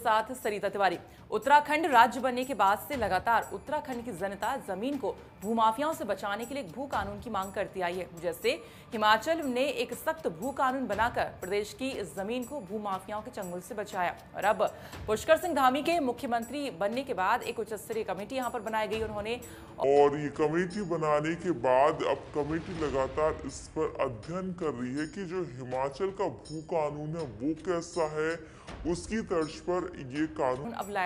साथ सरिता तिवारी उत्तराखंड राज्य बनने के बाद से लगातार उत्तराखंड की जनता जमीन को भूमाफियाओं से बचाने के लिए भू कानून की मांग करती आई है जैसे हिमाचल ने एक सख्त भू कानून बनाकर प्रदेश की जमीन को भूमाफियाओं के चंगुल से बचाया और अब पुष्कर सिंह धामी के मुख्यमंत्री बनने के बाद एक उच्च स्तरीय कमेटी यहाँ पर बनाई गई उन्होंने और ये कमेटी बनाने के बाद अब कमेटी लगातार इस पर अध्ययन कर रही है कि जो हिमाचल का भू कानून है वो कैसा है उसकी तर्ज पर ये कानून अब लाया